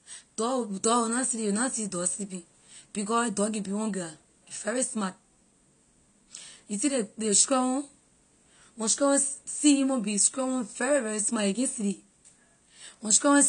dog will dog will na sleep you will na see dog sleeping because dog can be on guard a very smart you see ley ley squirrel when squirrel see human being squirrel very very smart a can’t sleep when squirrel